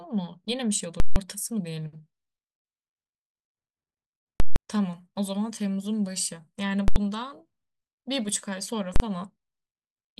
mu? Yine bir şey olur. Ortası mı diyelim? Tamam. O zaman Temmuz'un başı. Yani bundan bir buçuk ay sonra falan